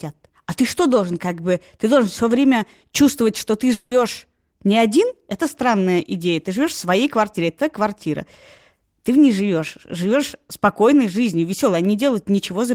А ты что должен, как бы, ты должен все время чувствовать, что ты живешь не один? Это странная идея. Ты живешь в своей квартире, это квартира. Ты в ней живешь, живешь спокойной жизнью, веселой. Они не делают ничего